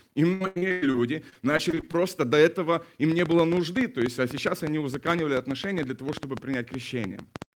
И многие люди начали просто до этого этого им не было нужды. То есть, а сейчас они узаканивали отношения для того, чтобы принять крещение.